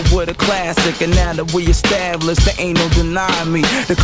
with a classic. And now that we established, there ain't no denying me. The